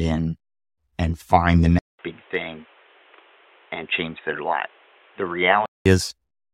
in and find the next big thing and change their life. The reality is